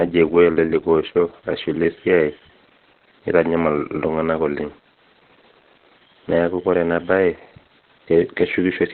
naji epuooi likai osho ashu ilo esiaai, nitanyamal iltung'anak oleng'. Neeku kore ena baye keshukisho